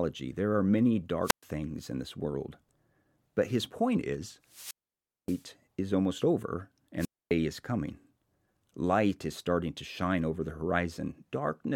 analogy. There are many dark things in this world. But his point is is almost over and day is coming. Light is starting to shine over the horizon. Darkness